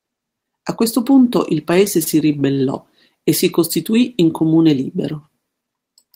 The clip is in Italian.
A questo punto il paese si ribellò e si costituì in Comune libero.